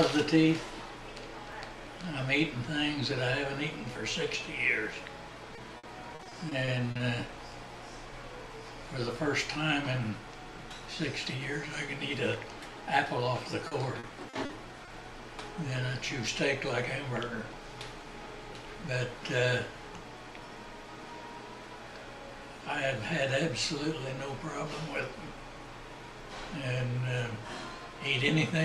the teeth. I'm eating things that I haven't eaten for 60 years. And uh, for the first time in 60 years, I can eat an apple off the core. And I chew steak like hamburger. But uh, I have had absolutely no problem with them and uh, eat anything